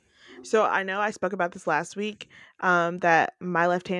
So I know I spoke about this last week. Um, that my left hand